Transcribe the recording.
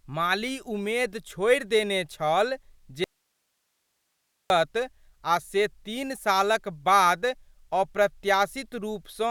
माली उमेद छोड़ि देने छल जे उगत आ से तीन सालक बाद अप्रत्याशित रूपसँ